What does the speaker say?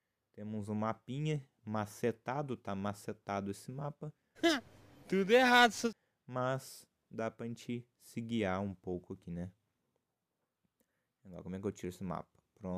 Temos um mapinha macetado, tá macetado esse mapa. Tudo errado. Mas dá pra gente se guiar um pouco aqui, né? Agora como é que eu tiro esse mapa?